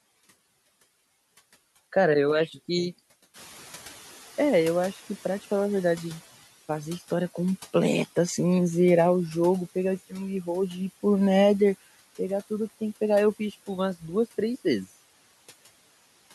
Cara, eu acho que. É, eu acho que pra te falar a verdade, fazer história completa, assim, zerar o jogo, pegar Strong Hold, ir por Nether, pegar tudo que tem que pegar. Eu fiz, tipo, umas duas, três vezes.